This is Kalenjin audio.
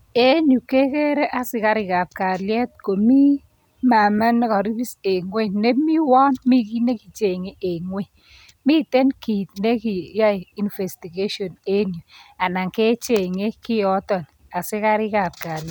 En yu kegere asikarik ab kalyet komi mama nekoribis en ngwony nemi koun mi ki ne kichenge en ngwony miten kit nekeyoe investigation en yu anan kechenge kioto asikarik ab kalyet